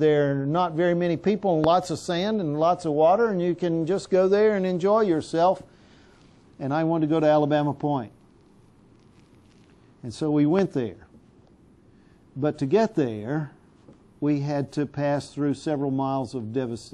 there are not very many people and lots of sand and lots of water and you can just go there and enjoy yourself. And I wanted to go to Alabama Point. And so we went there. But to get there, we had to pass through several miles of